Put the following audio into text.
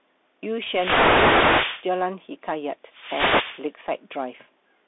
Yung Sheng Road Jalan Hikayat and Lakeside Drive